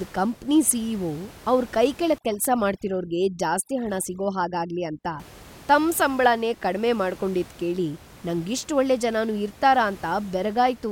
Company CEO. ಅವ್ರ್ ಕೈಕೆಳಗ್‌ ಕೆಲ್ಸ ಮಾಡ್ತಿರೋರ್ಗೆ ಜಾಸ್ತಿ ಹಣ ಸಿಗೋ ಹಾಗಾಗ್ಲಿ ಅಂತ ತಮ್‌ ಸಂಬ್ಳನೇ ಕಡ್ಮೆ ಮಾಡ್ಕೊಂಡಿದ್ದ್ ಕೇಳಿ‌ ನಂಗ್‌ ಇಷ್ಟ್‌ ಒಳ್ಳೆ ಜನನೂ ಇರ್ತಾರಾ ಅಂತ ಬೆರಗಾಯ್ತು.